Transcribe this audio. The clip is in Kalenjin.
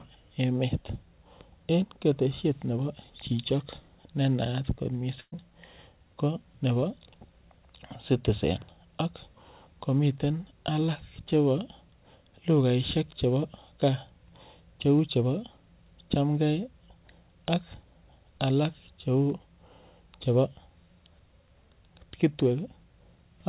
emet, En ketesiet nebo chichok nenaat missing ko ne bo Citizen ak komiten alak chebo lukaisiek chebo gaa cheu chepo chemgee, ak alak cheu chebo Kitwek ii,